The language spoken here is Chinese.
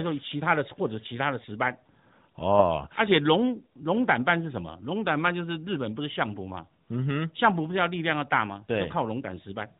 说其他的或者其他的石斑，哦，而且龙龙胆斑是什么？龙胆斑就是日本不是相扑吗？嗯哼，相扑不是要力量要大吗？对，靠龙胆石斑，